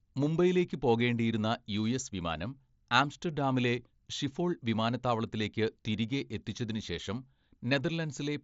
മുംബൈയിലേക്ക് പോകേണ്ടിയിരുന്ന യുഎസ് വിമാനം ആംസ്റ്റർഡാമിലെ ഷിഫോൾ വിമാനത്താവളത്തിലേക്ക് തിരികെ എത്തിച്ചതിന് ശേഷം, നെതർലൻഡ്സിലെ